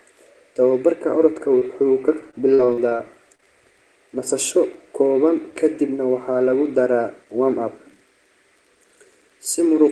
Tababarka orodyahanka wuxuu ka bilowdaa nasasho kooban kadibna waxaa lagu daraa warm-up si